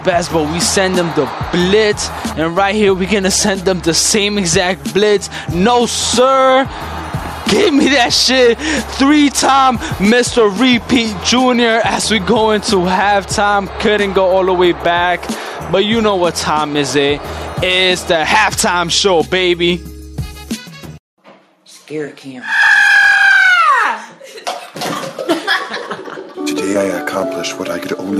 best, but we send them the blitz. And right here, we're gonna send them the same exact blitz. No, sir. Give me that shit. Three-time Mr. Repeat Jr. as we go into halftime. Couldn't go all the way back. But you know what time is it. It's the halftime show, baby. Scare cam. Today I accomplished what I could only